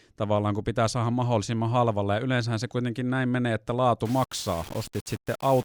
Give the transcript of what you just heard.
tavallaan kun pitää saada mahdollisimman halvalla, ja yleensähän se kuitenkin näin menee, että laatu maksaa, ostit sitten autoa